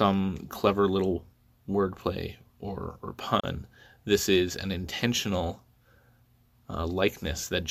some clever little wordplay or, or pun. This is an intentional uh, likeness that